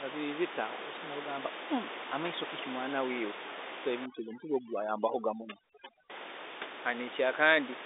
biri bita osanga nibagamba amaiso kiki mwaanawe iwe, so ebintu byokurya ogu gwayambahoga muno. Kandi n'ekyaakandi